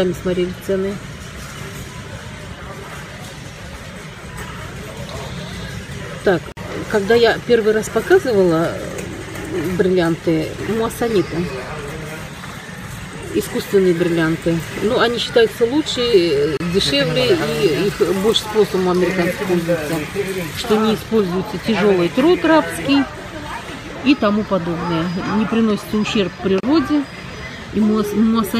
сами смотрели цены. Так, когда я первый раз показывала э, бриллианты, муассанита, искусственные бриллианты. Ну, они считаются лучше, э, дешевле и их больше способом американцев пользуются. Что не используется тяжелый труд рабский и тому подобное. Не приносится ущерб природе и муассанит,